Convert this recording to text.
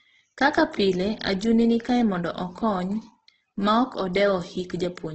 Kaka pile, Ajuni nikae mondo okony maok odewo hik japuonjre.